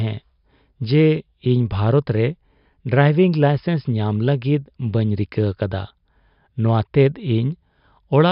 ᱛᱟᱦᱮᱸᱜ ᱡᱮ ᱤᱧ ᱵᱷᱟᱨᱚᱛ ᱨᱮ ᱰᱨᱟᱭᱵᱷᱤᱝ ᱞᱟᱭᱥᱮᱱᱥ ᱧᱟᱢ ᱞᱟᱹᱜᱤᱫ ᱵᱟᱹᱧ ᱨᱤᱠᱟᱹ ᱟᱠᱟᱫᱟ ᱾ ᱱᱚᱣᱟ ᱛᱮᱫᱚ ᱤᱧ ᱚᱲᱟᱜ